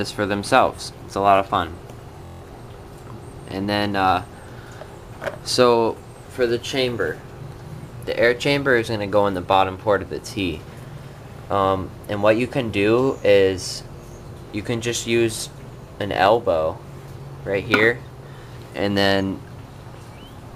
this for themselves. It's a lot of fun. And then, uh, so for the chamber, the air chamber is going to go in the bottom port of the T. Um, and what you can do is you can just use an elbow right here. And then,